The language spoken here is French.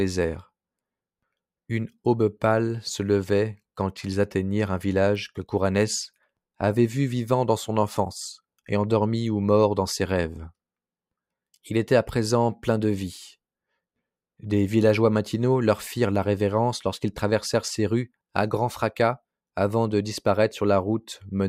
les airs. Une aube pâle se levait quand ils atteignirent un village que Couranès avait vu vivant dans son enfance et endormi ou mort dans ses rêves. Il était à présent plein de vie. Des villageois matinaux leur firent la révérence lorsqu'ils traversèrent ces rues à grand fracas avant de disparaître sur la route menant